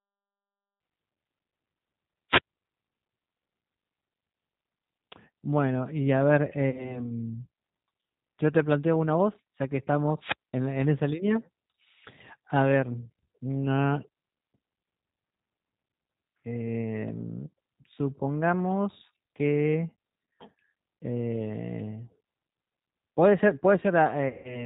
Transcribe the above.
bueno, y a ver, em, yo te planteo una voz, ya que estamos en en esa línea. A ver, mm, ah, Eh, supongamos que eh, puede ser, puede ser ah,